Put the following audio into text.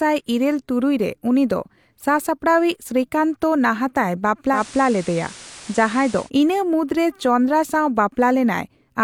ᱤᱨᱟᱞ ᱛᱩᱨᱩᱭ ᱨᱮ, ᱩᱱᱤ ᱫᱚ ᱥᱟᱥᱟᱯᱲᱟᱣᱤᱡ ᱥᱨᱤᱠᱟᱱᱛᱚ ᱱᱟᱦᱟᱛᱟᱭ ᱵᱟᱯᱞᱟ ᱞᱮᱫᱮᱭᱟ, ᱡᱟᱦᱟᱸᱭᱫᱚ ᱤᱱᱟᱹ ᱢᱩᱫᱽᱨᱮ ᱪᱚᱱᱫᱨᱟ ᱥᱟᱣ ᱵᱟᱯᱞᱟ ᱞᱮᱱᱟᱭ ᱟᱨ